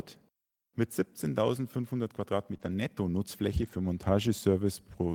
mit 17.500 Quadratmeter Netto-Nutzfläche für Montageservice Service,